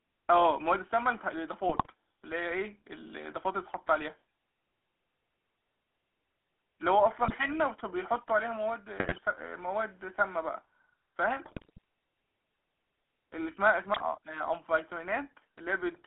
اه مواد السامة الت- الاضافات اللي هي ايه الاضافات اللي بتحط عليها اللي هو اصلا حنة وبيحطوا عليها مواد مواد سامة بقى فاهم اللي اسمها اسمها آه، أمفيتامينات اللي هي بت